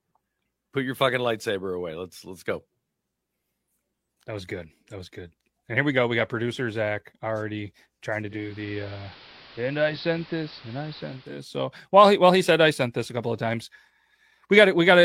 Put your fucking lightsaber away. Let's let's go. That was good. That was good. And here we go. We got producer Zach already trying to do the uh and I sent this and I sent this. So while he while he said I sent this a couple of times, we got it. we got to